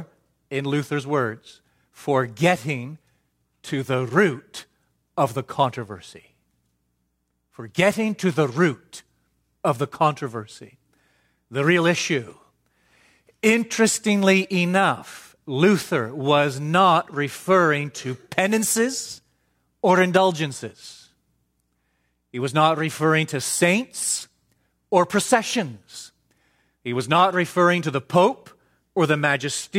in Luther's words, for getting to the root of the controversy. For getting to the root of the controversy, the real issue. Interestingly enough, Luther was not referring to penances or indulgences. He was not referring to saints or processions. He was not referring to the Pope or the magisterium